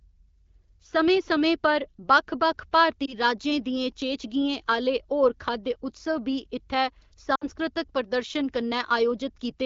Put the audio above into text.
समें समें पर, बक्ख बक्ख भारती राज्यें दियें चेचगियें आह्‌‌‌ले होर खाद्य उत्सव बी इत्थै सांस्कृतक प्रदर्शन कन्नै आयोजत कीते